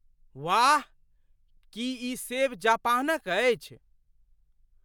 वाह! की ई सेब जापानक अछि?